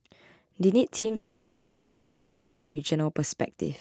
they need teams regional perspective